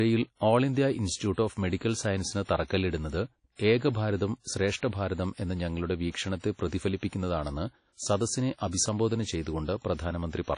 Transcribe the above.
all India institute of medical സയന്സിന് തറക്കല്ലിടുന്നത് ഏകഭാരതം ശ്രേഷ്ഠഭാരതം എന്ന ഞങ്ങളുടെ വീക്ഷണത്തെ പ്രതിഫലിപ്പിക്കുന്നതാണെന്ന് സദസിനെ അഭിസംബോധന ചെയ്തുകൊണ്ട് പ്രധാനമന്ത്രി